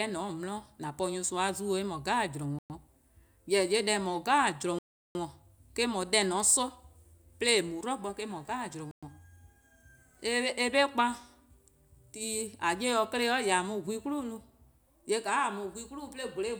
:ne-a 'de :on di :an po nyorsoa-a zio' 'we-eh 'jeh 'o, jorwor: deh :eh 'dhu-a 'we-eh 'jeh-' eh-: 'dhu deh :on se-a 'sor 'de :en mu-a 'dlu bo eh-: no 'weh-eh 'jeh, eh 'be 'kpa ti :a 'ye-dih- 'kle :yee' :a mu gwehn 'zorn deh+-dih, :yee' :ka :a mu-a gwehn 'zorn 'de gwle